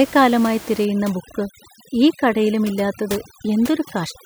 കുറെക്കാലമായി തിരയുന്ന ബുക്ക് ഈ കടയിലും ഇല്ലാത്തത് എന്തൊരു കഷ്ടാണ്‌.